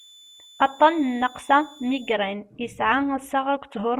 aṭṭan n nnaqsa migraine yesɛa assaɣ akked